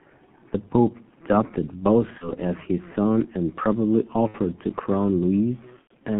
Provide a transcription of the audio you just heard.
The Pope adopted Boso as his son and probably offered to crown Louis